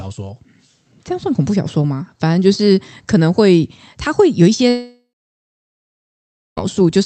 小说？这样算恐怖小说吗？反正就是可能会，他会有一些描述，就